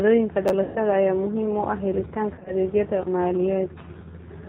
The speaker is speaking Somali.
Shahaadooyinka dhalashada ayaa muhiim u ah helitaanka adeegyada maaliyadeed.